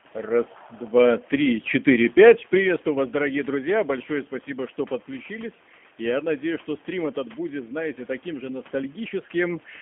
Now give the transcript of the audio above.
Раз, два, три, четыре, пять. Приветствую вас, дорогие друзья. Большое спасибо, что подключились. Я надеюсь, что стрим этот будет, знаете, таким же ностальгическим,